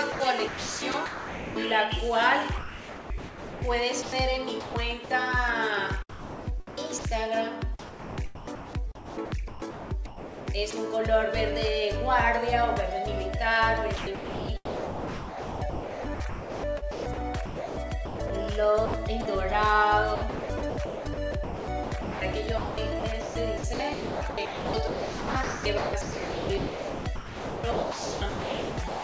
colección, la cual puedes ver en mi cuenta Instagram. Es un color verde guardia o verde militar, verde olivo. Love en dorado más que van a salir próximamente.